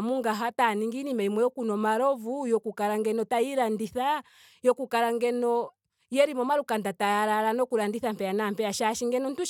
mbu taya ningi iinima yimwe yoku nwa omalovu. yoku kala ngeno taya ilanditha. yoku kala ngeno momalukanda tayaa laala noku landitha mpeya naampeya. shaashi ngeno omuntu